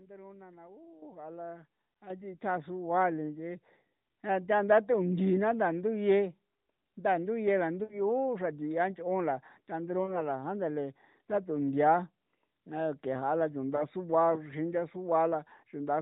tandarona na ugala a thi tjaa sugua le nch'e a tha na thundi na nda ndu ye dan ndu yee nda yu'u xra ti'a nch'o la tandarona a la andale satundi'a a ke ja'a la chunda sugua chrinda sua la chrinda